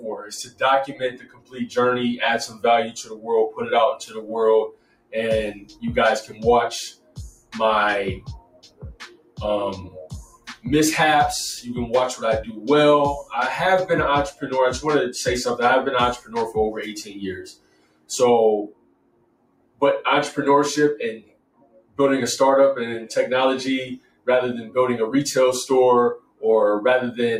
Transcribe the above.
for: is to document the complete journey, add some value to the world, put it out into the world, and you guys can watch my um, mishaps. You can watch what I do well. I have been an entrepreneur. I just want to say something. I've been an entrepreneur for over 18 years. So but entrepreneurship and building a startup and technology rather than building a retail store or rather than